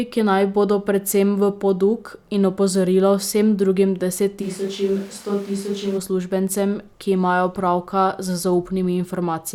ki naj bodo predvsem v poduk in opozorilo vsem drugim desettisočim, stotisočim uslužbencem, ki imajo opravka z zaupnimi informacijami.